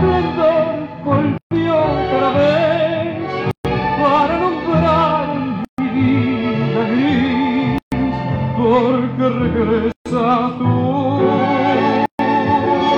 esplendor volvió otra vez para nombrar mi vida gris, porque regresa tú.